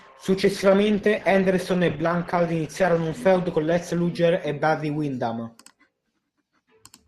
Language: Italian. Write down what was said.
Successivamente, Anderson e Blanchard iniziarono un feud con Lex Luger e Barry Windham.